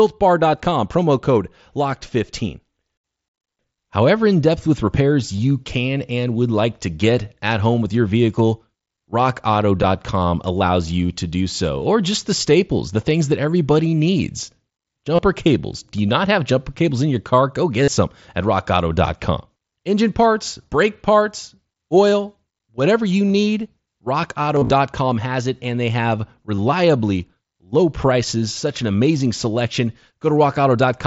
builtbar.com, promo code LOCKED15. However, in depth with repairs you can and would like to get at home with your vehicle, rockauto.com allows you to do so. Or just the staples, the things that everybody needs. Jumper cables. Do you not have jumper cables in your car? Go get some at rockauto.com. Engine parts, brake parts, oil, whatever you need, rockauto.com has it, and they have reliably low prices, such an amazing selection. Go to rockauto.com.